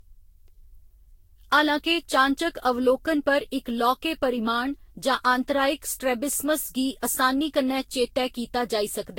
हालां के, चाह्‌नचक्क अवलोकन पर इक लौह्‌‌‌के परिमाण जां आंतरायिक स्ट्रैबिस्मस गी असानी कन्नै चेतै कीता जाई सकदा